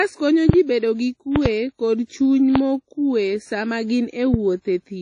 konyo ji bedo gi kuwe kod chuny mokuwe sama gin e wuoth e